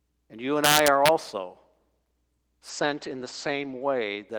And you and I are also sent in the same way